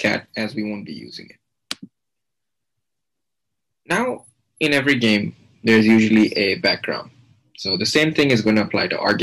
cat as we won't be using it. Now, in every game, there's usually a background. So the same thing is going to apply to our